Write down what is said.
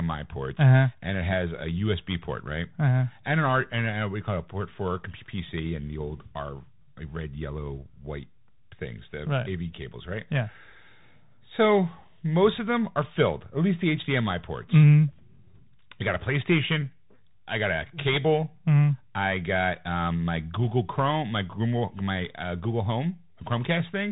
ports, uh-huh. and it has a USB port, right? Uh-huh. And an art, and a, we call it a port for PC and the old R, red, yellow, white things, the right. AV cables, right? Yeah. So most of them are filled, at least the HDMI ports. Mm-hmm. I got a PlayStation. I got a cable. Mm-hmm. I got um, my Google Chrome, my Google, my uh, Google Home Chromecast thing